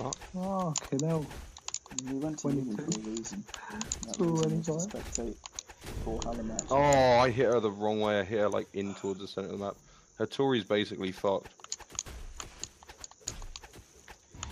Mark. Oh, okay, hell. We went to 22. for a reason. That reason was to spectate for Halimax. Oh, I hit her the wrong way. I hit her like in towards the centre of the map. Hattori's basically fucked.